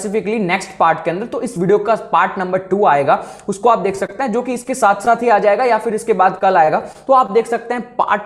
specifically next part के अंदर तो इस वीडियो का पार्ट नंबर टू आएगा उसको आप देख सकते हैं जो कि इसके साथ साथ ही आ जाएगा या फिर इसके बाद कल आएगा तो आप देख सकते हैं पार्ट